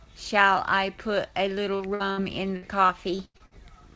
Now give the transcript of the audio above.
Shall I put a little rum in the coffee?